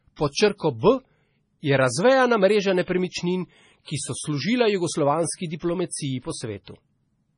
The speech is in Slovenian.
Pod črko B je razvejana mreža nepremičnin, ki so služila jugoslovanski diplomaciji po svetu.